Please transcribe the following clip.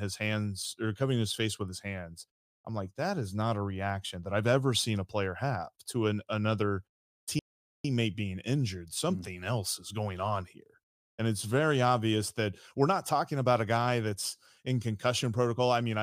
his hands or covering his face with his hands, I'm like, that is not a reaction that I've ever seen a player have to an, another teammate being injured. Mm. Something mm. else is going on here. And it's very obvious that we're not talking about a guy that's in concussion protocol. I mean,